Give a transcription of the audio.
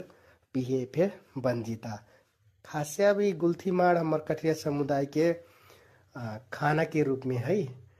पिये फे बनजिता । खासे अब इ गुल्थि माड हम्मर कठरिया समुदायके खानाके रुपमे है ।